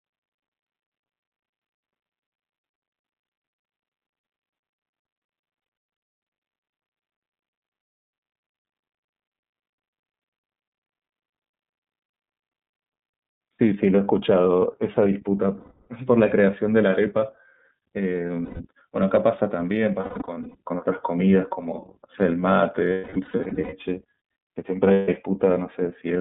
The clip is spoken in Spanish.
Sí, sí, lo he escuchado, esa disputa por la creación de la arepa. Eh, bueno, acá pasa también, pasa con, con otras comidas como, no sé, el mate, el dulce de leche, que siempre hay disputa, no sé si